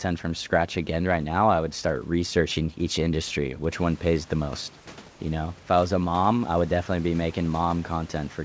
from scratch again right now, I would start researching each industry, which one pays the most. You know, if I was a mom, I would definitely be making mom content for